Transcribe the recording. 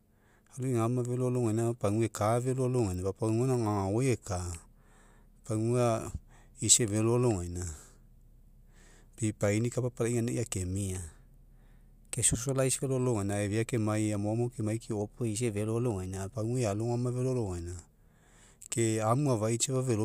aloi egama feloalogaina aga pagua eka feloalogaina. pagua gaina agaogai eka pagua isa efelo alogaina. Pipaini kapa apalai gaina akemia ke socialize feloalogaina aifea kemai amoamo kemai keopua isa efelo alogaina pagua ealogama feloalogaina ke amu afai safa felo